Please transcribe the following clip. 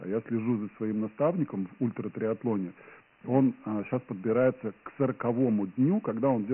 А я слежу за своим наставником в ультратриатлоне. Он а, сейчас подбирается к 40 дню, когда он